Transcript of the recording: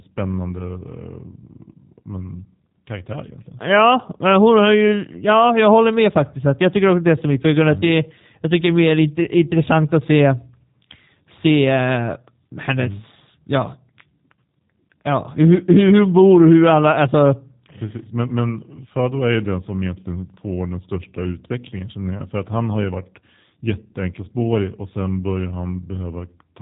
spännande eh, men, karaktär egentligen. Ja, men hon har ju... Ja, jag håller med faktiskt. Att jag tycker också Decimi på grund av att mm. det jag tycker det är mer int intressant att se se eh, hennes, ja, ja hur, hur hon bor och hur alla, alltså. Precis, men, men Fado är ju den som egentligen får den största utvecklingen känner jag. För att han har ju varit jätteenkelspårig och sen börjar han behöva